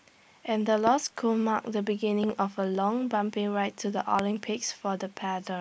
and the loss could mark the beginning of A long bumpy ride to the Olympics for the paddlers